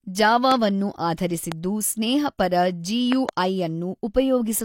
ಜಾವಾವನ್ನು ಆಧರಿಸಿದ್ದು ಸ್ನೇಹಪರ ಜಿಯುಐಅನ್ನು ಉಪಯೋಗಿಸುತ್ತದೆ.